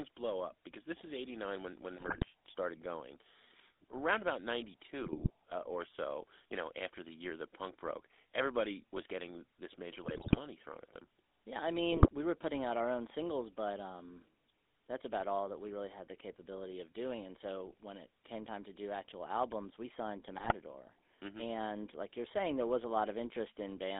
blow up? Because this is 89 when, when Merge started going. Around about 92 uh, or so, you know, after the year the punk broke, everybody was getting this major label money thrown at them. Yeah, I mean, we were putting out our own singles, but um, that's about all that we really had the capability of doing. And so when it came time to do actual albums, we signed to Matador. Mm-hmm. And like you're saying, there was a lot of interest in